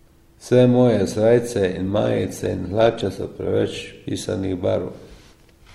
Vse moje srajce in majice in hlače so preveč pisanih barv.